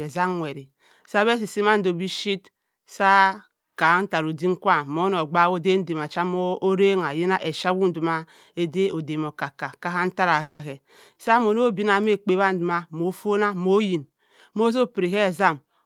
be azunwett-a sa be asi si mando bipuyit sa kam ttara odim kwaam omo nno okayi adan cua mo orrannga yinna epuy-wo domma oda odan oko-ka ttara ker sa mnno binna ka-a kpawa da motonna mo yinn mo so piri ker sa momo